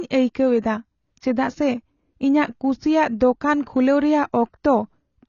ᱟᱹᱭᱠᱟᱹᱣ ᱮᱫᱟ ᱪᱮᱫᱟᱜ ᱥᱮ ᱤᱧᱟᱹᱜ ᱠᱩᱥᱤᱭᱟᱜ ᱫᱚᱠᱟᱱ ᱠᱷᱩᱞᱟᱣ ᱨᱮᱭᱟᱜ ᱚᱠᱛᱚ